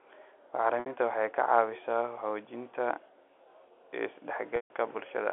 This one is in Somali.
Bacriminta waxay ka caawisaa xoojinta is dhexgalka bulshada.